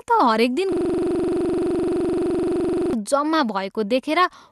त हरेक दिन जम्मा भएको देखेर